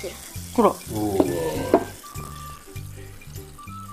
る。ほら。